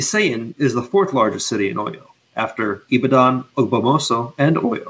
Iseyin is the fourth largest city in Oyo, after Ibadan, Ogbomoso and Oyo.